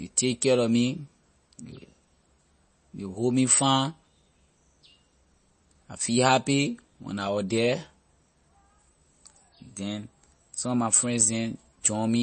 ley take care care of me ley hold me fine I feel happy when I was the then some my friends them join me